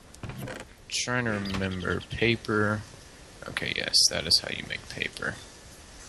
Trying to remember. Paper. Okay, yes, that is how you make paper.